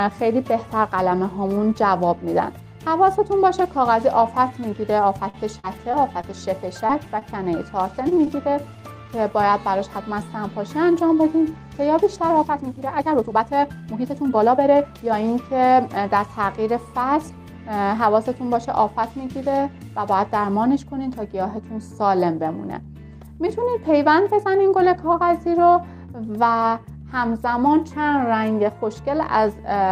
خیلی بهتر قلمه هامون جواب میدن حواستون باشه کاغذی آفت میگیره آفت شته آفت شپشک و کنه تارتن میگیره که باید براش حتما سنپاشی انجام بدیم که یا بیشتر آفت میگیره اگر رطوبت محیطتون بالا بره یا اینکه در تغییر فصل حواستون باشه آفت میگیره و باید درمانش کنین تا گیاهتون سالم بمونه میتونید پیوند بزنین گل کاغذی رو و همزمان چند رنگ خوشگل از